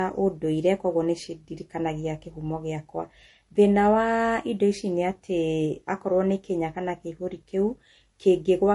ũndũire kwoguo nĩcindirikanagia kĩhumo gĩakwa thĩna wa indo ici nĩatĩ akorwo nĩ kĩnya kana kĩihũri kĩu kĩngĩgũa